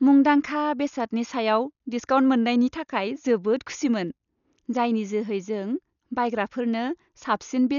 मुंदांखा बेसादनि सायाव डिसकाउन्ट मोन्नायनि थाखाय जोबोद खुसिमोन, जायनि जोहै जों बायग्राफोरनो साबसिन